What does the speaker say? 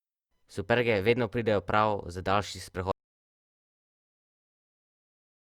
Superge vedno pridejo prav za daljši sprehod